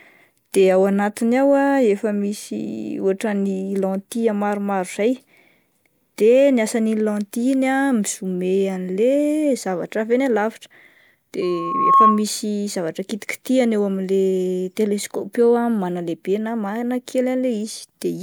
de ao anatiny ao ah efa misy ohatran'ny lentille maromaro izay de ny asan'iny lentille iny mizome an'le zavatra avy eny alavitra de efa misy zavatra kitikitihina eo amin'le teleskaopy eo manalehibe na manakeky an'ilay izy de